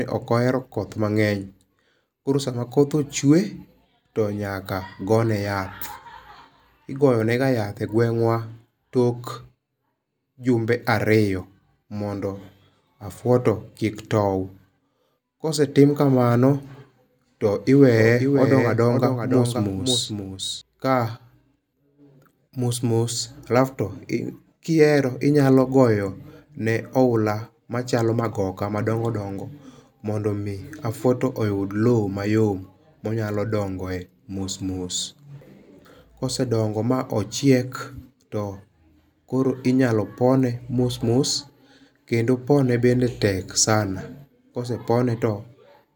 ni ok ohero koth mangény. Koro sama koth ochwe, to nyaka go ne yath. Igoyo ne ga yath e gweng'wa tok jumbe ariyo, mondo afuoto kik tou. Kosetim kamano, to iwee odongo adonga, mos mos ka mos mos, alafto, kihero inyalo goyo ne oula, machalo magoka madongo, dongo mondo omi afuoto oyud lowo mayom, monyalo dongoe mos mos. Kosedongo ma ochiek to koro inyalo pone mos mos. Kendo pone bende tek sana. Kosepone to